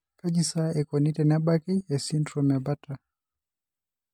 Kaji sa eikoni tenebaki esindirom eBartter?